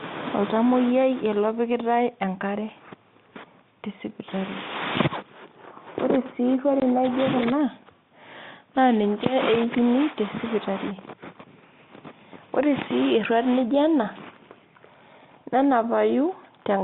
oltamoyia ele opikitae enkare tesipitali. Wore sii irruarin naijo kuna, naa ninche eikini te sipitali. Wore sii erruat nijo ena, nenapai